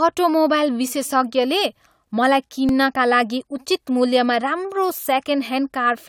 automobile विशेषज्ञले मलाई किन्नका लागि उचित मूल्यमा राम्रो सेकेन्डह्यान्ड कार